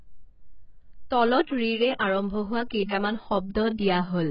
তলত ঋৰে আৰম্ভ হোৱা কেইটামান শব্দ দিয়া হ'ল